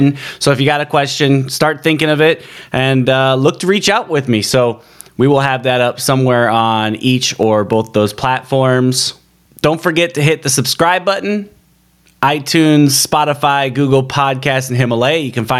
So, if you got a question, start thinking of it and uh, look to reach out with me. So, we will have that up somewhere on each or both those platforms. Don't forget to hit the subscribe button iTunes, Spotify, Google Podcasts, and Himalaya. You can find